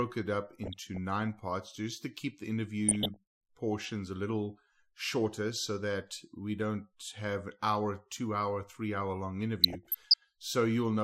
broke it up into nine parts just to keep the interview portions a little shorter so that we don't have hour, two hour, three hour long interview. So you'll